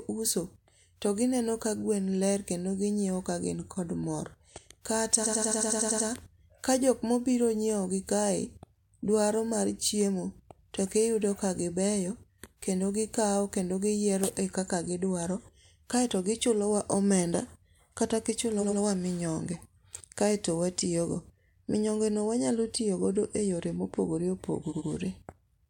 uso, to gineno ka gwen ler kendo ginyewo ka gin kod mor, kata ka jok ma obiro nyiewogi kae dwaro mar chiemo to giyudo ka gibeyo kendo gikawo kendo gi yiero e kaka gidwaro kaeto gichulowa omenda kata gichulowa minyonge kaeto watiyogo, minyongeno wanyalo tiyogodo e yore ma opogore opogore